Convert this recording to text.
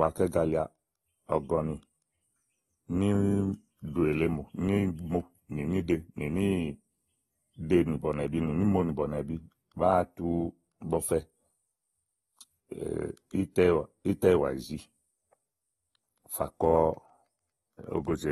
wa kɔ ígalia. ɔ̀gɔ̀nì níìɖòè lèe mò, nímo nì niɖe nì níɖe ní bɔ̀nàbi nì nímo nìbɔ̀nɛ́bi bàáa tu bɔfɛ nì ítɛɛ̀ wà ìzi fà kɔ ògòzè